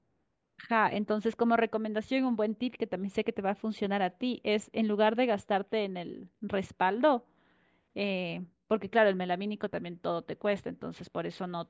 Ajá, entonces como recomendación, un buen tip que también sé que te va a funcionar a ti es en lugar de gastarte en el respaldo, eh, porque claro, el melamínico también todo te cuesta, entonces por eso no